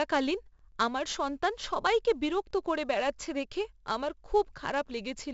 চলাকালীন আমার সন্তান সবাইকে বিরক্ত করে বেড়াচ্ছে দেখে আমার খুব খারাপ লেগেছিল।